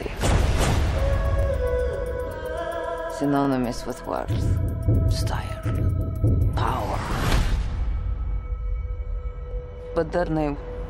Synonymous with words, style, power. But that name